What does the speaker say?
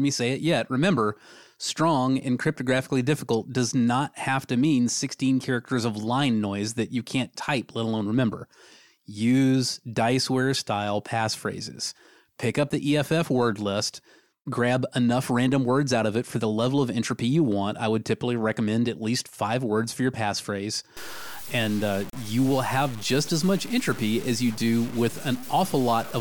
me say it yet, remember, strong and cryptographically difficult does not have to mean 16 characters of line noise that you can't type, let alone remember. Use Diceware style passphrases. Pick up the EFF word list, grab enough random words out of it for the level of entropy you want. I would typically recommend at least five words for your passphrase and uh, you will have just as much entropy as you do with an awful lot of